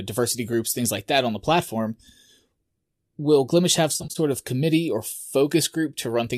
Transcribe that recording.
diversity groups, things like that on the platform. Will Glimesh have some sort of committee or focus group to run things